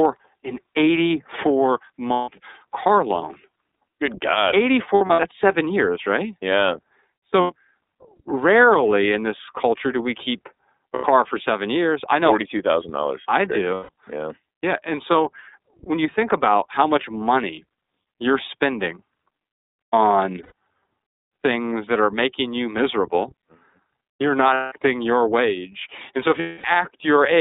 an 84 month car loan. Good God. 84 months, that's seven years, right? Yeah. So rarely in this culture do we keep car for seven years. I know forty-two thousand dollars. I crazy. do. Yeah, yeah. And so when you think about how much money you're spending on things that are making you miserable, mm-hmm. you're not acting your wage. And so if to act your